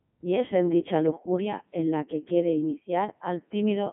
Y es en dicha lujuria en la que quiere iniciar al tímido